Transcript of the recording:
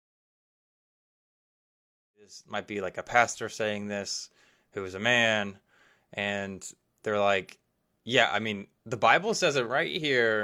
or, you know, typically this might be like a pastor saying this who is a man, and they're like, yeah, I mean, the Bible says it right here